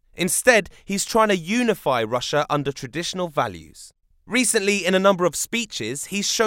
Instead, he's trying to unify Russia under traditional values. Recently, in a number of speeches, he's shown